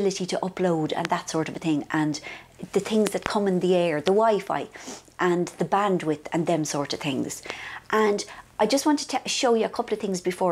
ability to upload and that sort of a thing, and the things that come in the air, the Wi Fi, and the bandwidth, and them sort of things. And I just wanted to show you a couple of things before